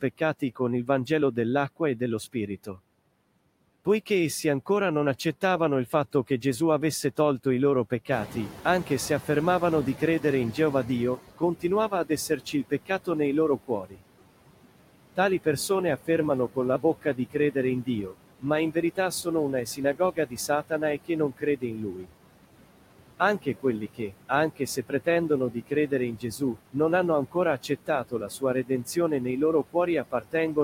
peccati con il Vangelo dell'acqua e dello Spirito. Poiché essi ancora non accettavano il fatto che Gesù avesse tolto i loro peccati, anche se affermavano di credere in Geova Dio, continuava ad esserci il peccato nei loro cuori. Tali persone affermano con la bocca di credere in Dio, ma in verità sono una sinagoga di Satana e che non crede in Lui. Anche quelli che, anche se pretendono di credere in Gesù, non hanno ancora accettato la sua redenzione nei loro cuori appartengono alla